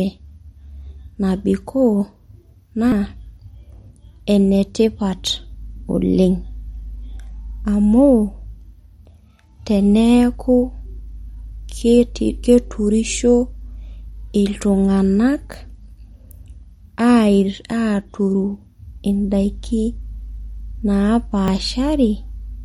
nabikoo na enetipat oleng amu teneaku keturisho ltunganak aituru indakin napaasha